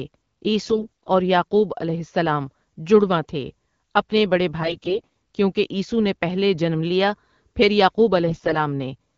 عیسو اور یعقوب علیہ سلام جڑوا تھے اپنے بڑے بھائی کے کیونکہ عیسو نے پہلے جنم لیا پھر یعقوب علیہ سلام نے